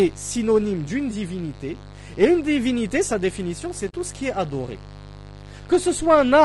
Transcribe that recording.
synonyme d'une divinité. Et une divinité, sa définition, c'est tout ce qui est adoré. Que ce soit un